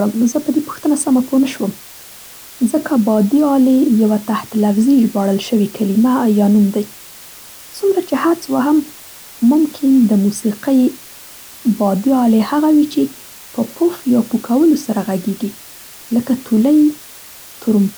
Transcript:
زه په دې پوښتنه سمه پوهه نه شوم؛ ځکه بادي آلې یوه تحت الفظي ژباړل شوې کلمه یا نوم دی. څومره چې حدس وهم ممکن د موسیقۍ بادي آلې هغه وي چې په پف یا پو کولو سره غږېږي، لکه تولۍ، ترومپټ